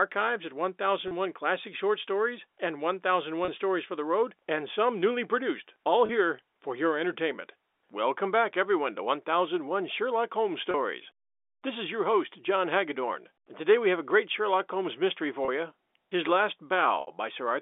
archives at 1001 Classic Short Stories and 1001 Stories for the Road, and some newly produced, all here for your entertainment. Welcome back, everyone, to 1001 Sherlock Holmes Stories. This is your host, John Hagedorn, and today we have a great Sherlock Holmes mystery for you His Last Bow by Sir Arthur